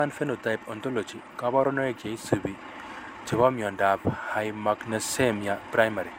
Phenotype Ontology kaborunoik cheisubi chebo miondop Hypomagnesemia primary